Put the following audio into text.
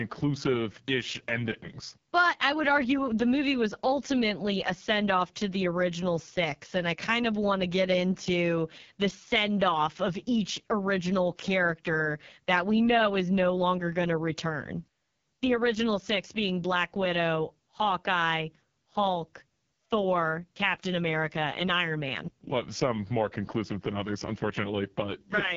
conclusive ish endings. But I would argue the movie was ultimately a send off to the original six. And I kind of want to get into the send off of each original character that we know is no longer going to return. The original six being Black Widow, Hawkeye, Hulk, Thor, Captain America, and Iron Man. Well, some more conclusive than others, unfortunately, but. Right.